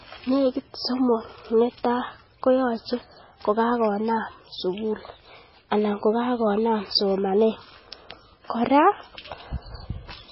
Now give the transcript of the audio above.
negit somok netai koyoche kokakonam sugul anan ko kakonam somanet